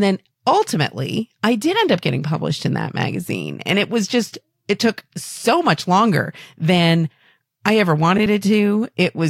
then ultimately, I did end up getting published in that magazine. And it was just, it took so much longer than I ever wanted it to. It was